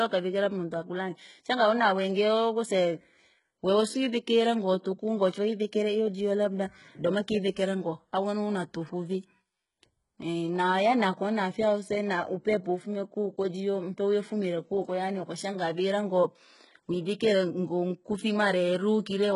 vi kikiramuntu akulangire, shangaa uri wingi yokuseya, wewe siwivikire ngoo tuku ngoo choo wivikire iyo jio labda. Doma kivikire ingoo, ahu niuri natuhu vii, aaha naya yaani nakona fyaa use na upepo ufume kuko jiyo mpe huyo ufumire kuko yani wakashangaa vii ira ngoo. Wivikire ngoo nkufi mara yarukire